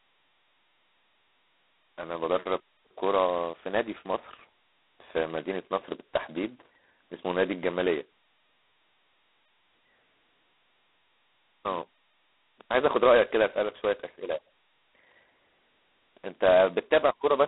انا بدرب كوره في نادي في مصر في مدينه نصر بالتحديد اسمه نادي الجماليه اه عايز اخد رايك كده اسالك شويه اسئله انت بتتابع كوره